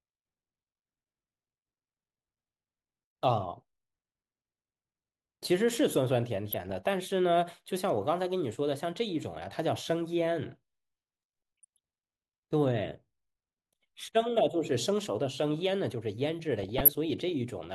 啊。其实是酸酸甜甜的，但是呢，就像我刚才跟你说的，像这一种呀，它叫生腌。对，生呢就是生熟的生，腌呢就是腌制的腌，所以这一种呢，